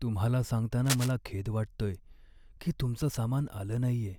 तुम्हाला सांगताना मला खेद वाटतोय की तुमचं सामान आलं नाहीये.